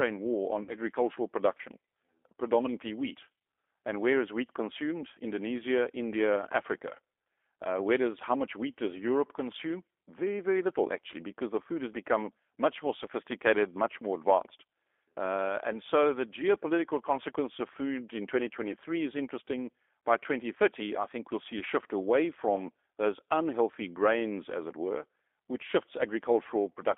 war on agricultural production, predominantly wheat. And where is wheat consumed? Indonesia, India, Africa. Uh, where does how much wheat does Europe consume? Very, very little actually, because the food has become much more sophisticated, much more advanced. Uh, and so the geopolitical consequence of food in 2023 is interesting. By 2030, I think we'll see shift away from those unhealthy grains, as it were, which shifts agricultural production